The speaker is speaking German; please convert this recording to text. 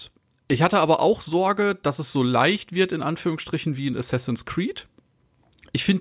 Ich hatte aber auch Sorge, dass es so leicht wird, in Anführungsstrichen, wie in Assassin's Creed. Ich finde